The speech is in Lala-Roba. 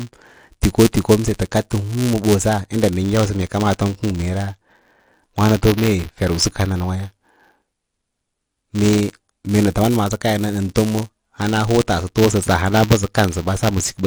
tiko tikomse tə halal ma bosa yadda nən yausə koma fom kung meera nawa, wânəfo mee fer usu kananwǎyǎ hana hodta sə foosəsa hana a bəsə kansəbasa ma sik